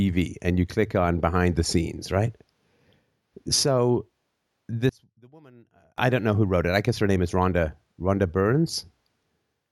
and you click on behind the scenes, right? So this, the woman, uh, I don't know who wrote it. I guess her name is Rhonda, Rhonda Burns.